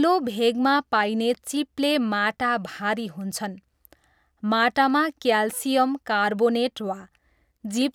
भेगमा पाइने चिप्ले माटा भारी हुन्छन्, माटामा क्याल्सियम कार्बोनेट वा